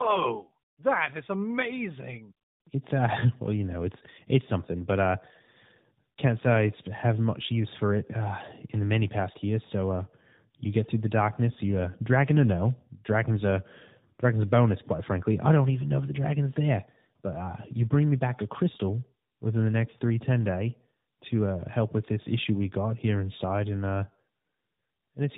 Whoa, that is amazing. It's, uh, well, you know, it's, it's something, but, uh, can't say I have much use for it uh, in the many past years. So uh, you get through the darkness. You uh, dragon to no. Dragon's a dragon's a bonus, quite frankly. I don't even know if the dragon's there, but uh, you bring me back a crystal within the next three ten day to uh, help with this issue we got here inside, and uh, and it's